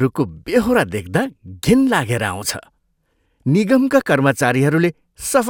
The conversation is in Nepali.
बेहोरा देख्दा घिन लागेर आउँछ। निगमका कर्मचारीहरूले सफा